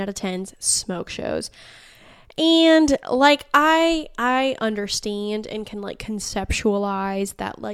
out of 10s smoke shows and like i i understand and can like conceptualize that like